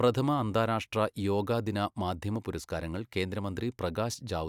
പ്രഥമഅന്താരാഷ്ട്ര യോഗാ ദിന മാധ്യമ പുരസ്കാരങ്ങള് കേന്ദ്രമന്ത്രി പ്രകാശ്